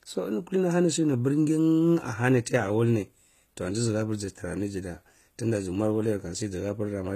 So eni palini hani sini birgin… ahani tiya wul ni, toh antizi hahpir zitrar ni zidya tunda zi mwar kwa lagos kasi zilapir ramat